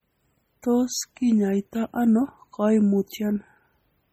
Tos kinyaita ono koimutioni?